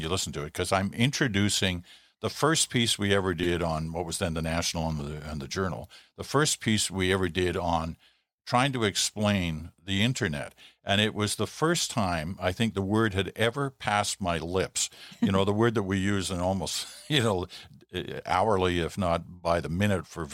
you listen to it because I'm introducing the first piece we ever did on what was then the National and the and the Journal. The first piece we ever did on trying to explain the internet. And it was the first time I think the word had ever passed my lips. You know, the word that we use in almost, you know, hourly, if not by the minute for